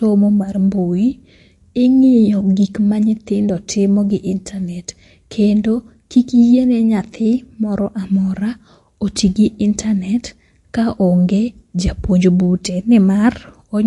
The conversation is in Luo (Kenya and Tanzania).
somo mar mbui, ing'iyo gik ma nyithindo timo gi intanet kendo kik yiene nyathi moro amora oti gi intanet kaonge japuonj bute nimar